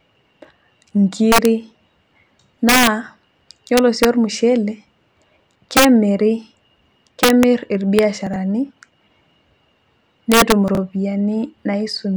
inkiri, naa, yiolo si ormushele, kemiri, kemir irbiasharani, netum iropiyiani naisumie